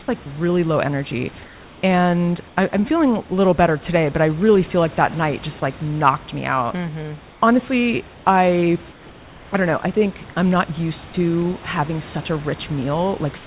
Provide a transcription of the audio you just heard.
like really low energy. And I, am feeling a little better today, but I really feel like that night just like knocked me out. Mm-hmm. Honestly, I I don't know. I think I'm not used to having such a rich meal like so